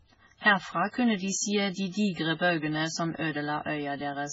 Herfra kunne de se de digre bølgene som ødela øya deres.